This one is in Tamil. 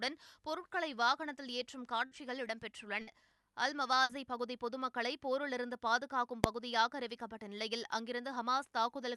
பொருட்களை வாகனத்தில் ஏற்றும் காட்சிகள் இடம்பெற்றுள்ளன அல் மவாசி பகுதி பொதுமக்களை போரிலிருந்து பாதுகாக்கும் பகுதியாக அறிவிக்கப்பட்ட நிலையில் அங்கிருந்து ஹமாஸ் தாக்குதல்களை